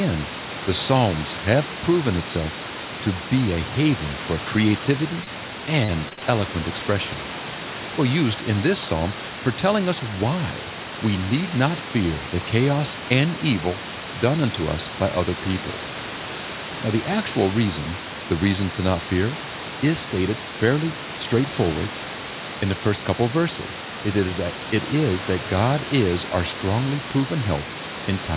again, the Psalms have proven itself to be a haven for creativity and eloquent expression. Well, used in this psalm for telling us why we need not fear the chaos and evil done unto us by other people. Now, the actual reason, the reason to not fear, is stated fairly straightforward in the first couple verses. It is that it is that God is our strongly proven help in times